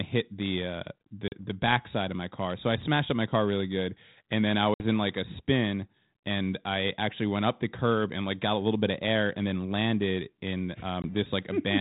hit the uh, the the backside of my car. So I smashed up my car really good, and then I was in like a spin, and I actually went up the curb and like got a little bit of air, and then landed in um, this like